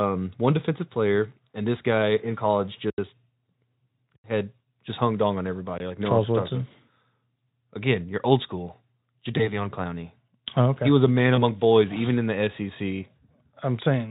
um, one defensive player, and this guy in college just had just hung dong on everybody. Like no Charles Woodson. Again, you're old school. Jadeveon Clowney. Oh, okay. He was a man among boys, even in the SEC. I'm saying